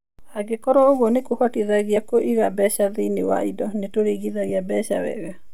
Angĩkorũo ũguo nĩ kũhotithagia kwĩiga mbeca thĩinĩ wa indo, nĩ tũrĩigaga mbeca wega.